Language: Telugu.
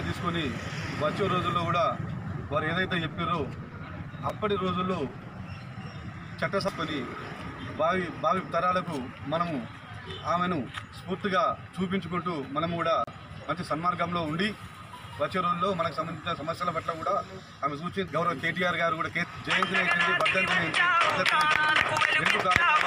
తీసుకొని వచ్చే రోజుల్లో కూడా వారు ఏదైతే చెప్పారో అప్పటి రోజుల్లో చట్టసభని భావి భావి తరాలకు మనము ఆమెను స్ఫూర్తిగా చూపించుకుంటూ మనము కూడా మంచి సన్మార్గంలో ఉండి వచ్చే రోజుల్లో మనకు సంబంధించిన సమస్యల పట్ల కూడా ఆమె సూచి గౌరవ కేటీఆర్ గారు కూడా కే జయంతిని ఇచ్చింది